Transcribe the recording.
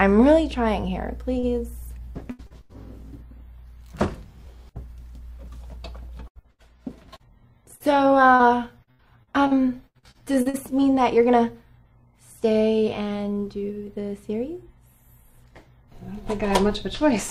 I'm really trying here. Please. So, uh, um, does this mean that you're gonna stay and do the series? I don't think I have much of a choice.